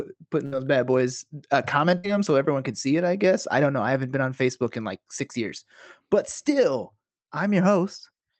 put, putting those bad boys, uh, commenting them so everyone can see it. I guess I don't know. I haven't been on Facebook in like six years, but still, I'm your host,